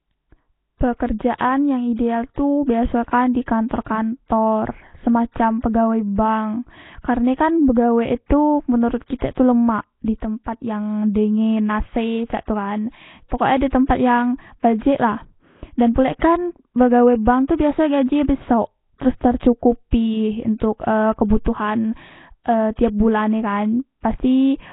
Pekerjaan yang ideal tu biasoe kan dikantor kantor semacam pegawai bank karne e kan begawe e tu menurut kitek lemak ditempat yang dengen ac cak tu kan pokok e ado tempat yang bajek la dan pulek kan begawe bank tu biaso e gajik e besok teros tercukup i ontok e kebutuhan e tiap bulan e kan pasti